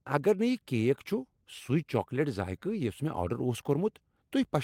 اگر نہٕ یہ کیک چھ سُٕے چاکلیٹک ذائقہ یس مےٚ آرڈر اوس کوٚرمت، تُہۍ